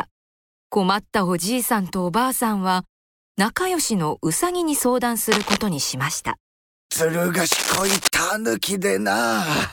困ったおじいさんとおばあさんは仲良しのウサギに相談することにしましたずる賢いタヌキでな